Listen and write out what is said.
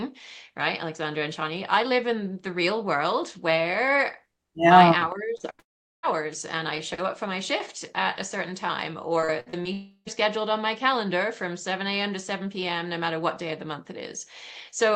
right, Alexandra and Sjanie? I live in the real world where yeah. my hours hours and i show up for my shift at a certain time or the meetings scheduled on my calendar from 7 a.m to 7 p.m no matter what day of the month it is so